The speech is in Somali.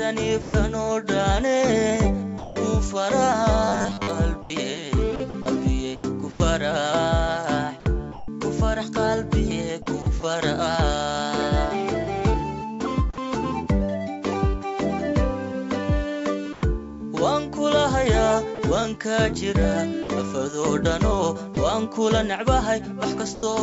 kashadaniifkan oo dhaane ku farax qalbigee ku farax ku farax qalbigee ku farax waan kaa jiraa afadoo dhanoo waan kula necbahay wax kastoo